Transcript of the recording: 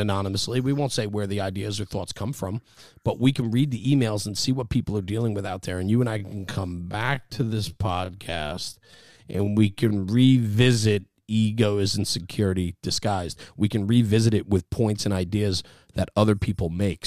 anonymously. We won't say where the ideas or thoughts come from but we can read the emails and see what people are dealing with out there. And you and I can come back to this podcast and we can revisit ego is insecurity disguised. We can revisit it with points and ideas that other people make.